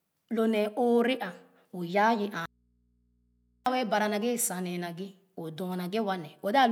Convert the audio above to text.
lo nee o’ore a oyaa ye aaba awɛɛ bara naghe a san nee naghe o dor naghe wa nee oda